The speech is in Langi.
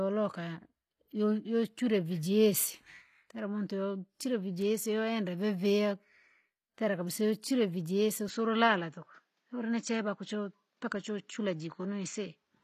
yoroka ya, yu- yuchure vijesi, kira muntu yo- chure vijesi wende vivia, tere kabisa yochure vijesi usululala tuku, churu nicheva vakucho paka chuchura jikuno aisee.